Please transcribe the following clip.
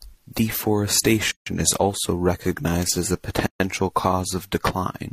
Deforestation is also recognized as a potential cause of decline.